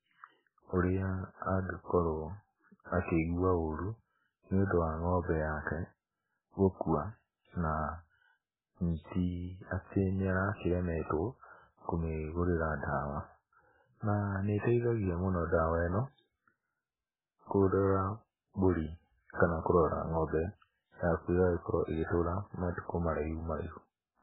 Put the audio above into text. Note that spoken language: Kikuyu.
ũrĩa angĩkorwo akĩigua ũru nĩũndũ wa ng'ombe yake gũkua, na ti atĩ nĩ arakĩremetwo kũmĩgũrĩra ndawa. Na nĩteithagia mũno ndawa ĩno kũrora mbũri kana kũrora ng'ombe yaku ĩgagĩkorwo ĩgĩtũra matukũ maraihu maraihu.